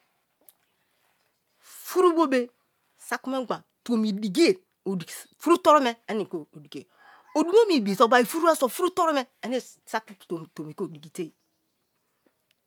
furubo be saki menba tomi digie furu toru me ane in ke odigie odumo me ibiso obari furu ase turu toru me ane tomi odigi te ye